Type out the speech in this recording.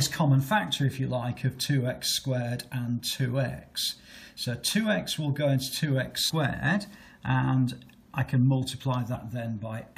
common factor, if you like, of 2x squared and 2x. So 2x will go into 2x squared, and I can multiply that then by